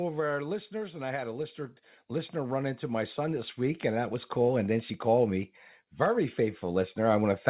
all of our listeners. And I had a listener listener run into my son this week, and that was cool. And then she called me. Very faithful listener. I want to thank